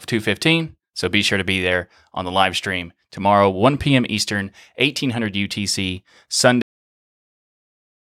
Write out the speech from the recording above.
215. So be sure to be there on the live stream tomorrow, 1 p.m. Eastern, 1800 UTC, Sunday,